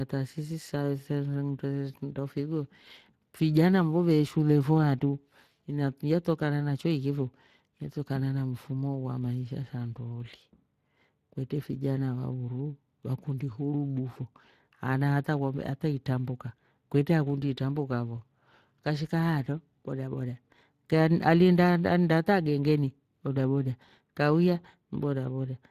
taasisi sa nndo figo fijana nvo veeshule faatro yatokana na choiki feu yatokana na mfumo wu wa maisha shandu uli kwetre fijana wa uruu vakundi hurubu fo nanga hata wambia hata itambuka kwetre akundi itrambuka fo kashika haatro boda boda, kan- ali- ali- inda hata gengeni bodadoda kauya ni bodaboda